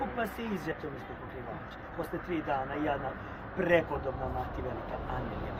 pa se izjebala maturskog krivače. Posle tri dana jedna prepodobna mati velika Anelija